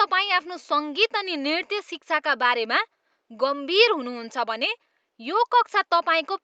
तपाईँ आफ्नो सङ्गीत अनि नृत्य शिक्षाका बारेमा गम्भीर हुनुहुन्छ भने यो कक्षा तपाईँको